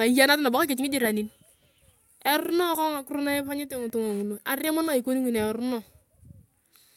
nabo ka kechi najirani. eroko. ngakiro na ifanyele ngitunga ngulu. areon na ikoni ngina eruno.